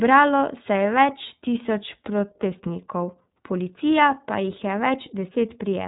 Zbralo se je več tisoč protestnikov, policija pa jih je več deset prijela.